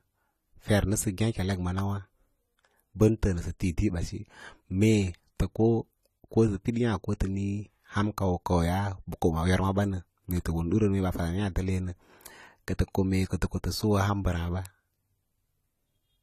fer nəsə ngeěkelek təng manawa bən təə nəsə tii liĩ mee tə ko, ko ta, pid yaa ko ham ko ya yô mabanə tə won duru mee ɓa fadan yaã tə le nə tə ko mee ko tə soꞌo ahan mbəraã ba,